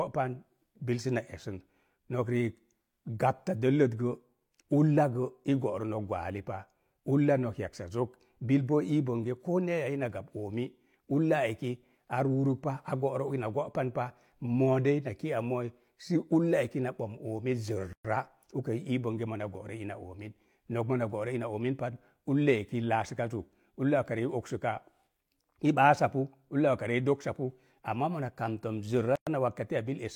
go'pan, bil səna esən. Nok riik, gapta dəllət gə’ ulla gə, i go'rə nok gwantipa, ulla nok yaksa zok. Bil boo i bonhge koo neya, ina gab oomi. Ulla eki a ruurək pa a go'rək ina go'pan pa, moo dei na ki a mooi sii ullaa eki na bom oomi zərra, ikə i ii bonhge mona go'rə ina oomin. Nok mona go'rə ina oomin pa, ullaa eki laaska zuk. Ulla okarə i oksuka i ɓaasapu, ulla ukaro i doksapu. Amaa mona kam toms zərra na wakkatiya bil